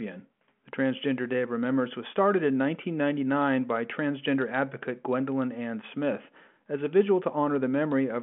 The Transgender Day of Remembrance was started in 1999 by transgender advocate Gwendolyn Ann Smith as a vigil to honor the memory of